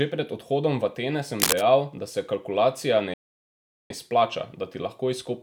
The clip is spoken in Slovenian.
Že pred odhodom v Atene sem dejal, da se kalkulacija ne izplača, da ti lahko izkoplje